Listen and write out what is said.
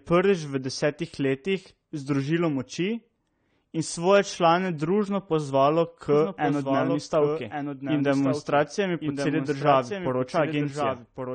prvič v desetih letih združilo moči in svoje člane družno pozvalo k enodnevni stavki in demonstracijam po celi državi, poroča agencija.